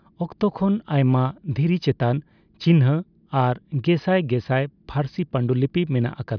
ᱚᱠᱛᱚ ᱠᱷᱚᱱ ᱟᱭᱢᱟ ᱫᱷᱤᱨᱤ ᱪᱮᱛᱟᱱ ᱪᱤᱱᱦᱟᱹ ᱟᱨ ᱜᱮᱥᱟᱭ ᱜᱮᱥᱟᱭ ᱯᱷᱟᱨᱥᱤ ᱯᱟᱱᱰᱩᱞᱤᱯᱤ ᱢᱮᱱᱟᱜ ᱟᱠᱟᱫᱟ